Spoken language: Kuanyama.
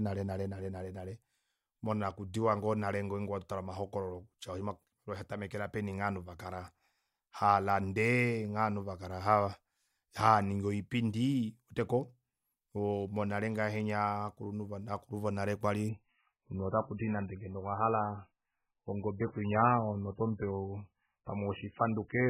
nale monakudiwa ngoo ngeenge hatu tale omahokololo kutya oshimaliwa osha tamekela peni nghee ovanhu vakala haalande nghee ovanhu vakala haaningi oipindi ouweteko monale ngahenya ovakulunhu ovakuluvonale kwali omunhu otakuti nande owahala ongobe kuya omunhu otomupe nande